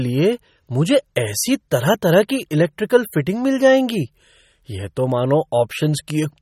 लिए मुझे ऐसी तरह तरह की इलेक्ट्रिकल फ़िटिंग मिल जाएंगी, यह तो मानो ऑप्शन्स की एक